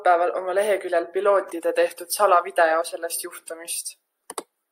laupäeval oma leheküljel pilootide tehtud salavideo sellest juhtumist.